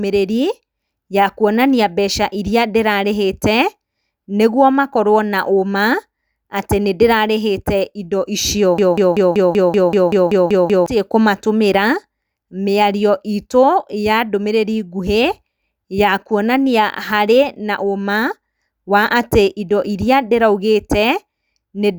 ndũmĩrĩri ya kuonania mbeca iria ndĩrarĩhĩte nĩguo makorwo na ũma atĩ nĩndĩrarĩhĩte indo icio. nĩbatie kũmatũmĩra mĩario itũ ya ndũmĩrĩri ngũhĩ ya kuonania harĩ na ũma wa atĩ indo iria ndĩraugĩte